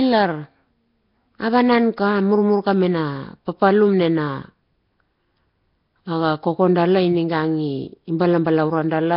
I'lar a vanan ka a murmur ka mana papalum nena a koke dala ininga i balabala urei dala